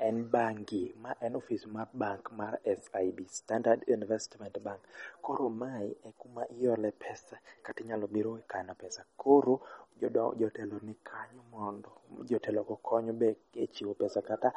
en bangi, ma en office mar bank mar SIB, Standard Investment Bank. Koro mae e kuma iole pesa kata inyalo biro ikano pesa. Koro, jotelo ni kanyo mondo jotelogo okony be e chiwo pesa kata